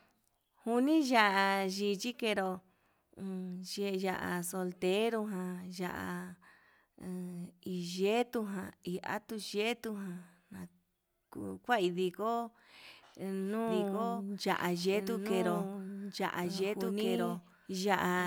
juni ya'á yichi kenró un ye ya'á soltero ján ya'á he iyetuján iatuyetu ján naku kuai ndiko en nuu ya'á yute kenró enjuni ya'á